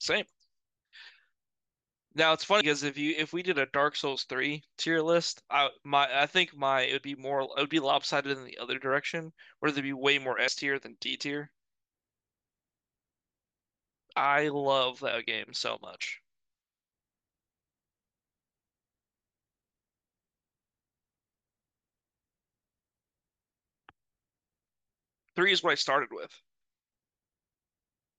Same. Now it's funny because if you if we did a Dark Souls 3 tier list, I my I think my it would be more it would be lopsided in the other direction, where there'd be way more S tier than D tier. I love that game so much. Three is what I started with.